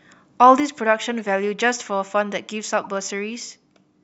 all this production value just for a fund that gives out bursaries